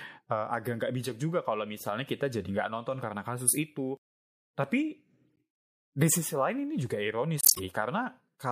uh, agak nggak bijak juga kalau misalnya kita jadi nggak nonton karena kasus itu. Tapi di sisi lain ini juga ironis sih karena